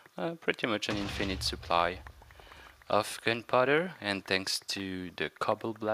uh, pretty much an infinite supply of gunpowder and thanks to the cobble